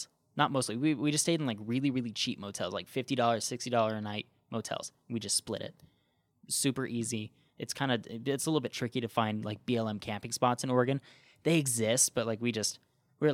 Not mostly. We we just stayed in like really really cheap motels, like fifty dollars, sixty dollar a night motels. We just split it. Super easy. It's kind of it's a little bit tricky to find like BLM camping spots in Oregon. They exist, but like we just we are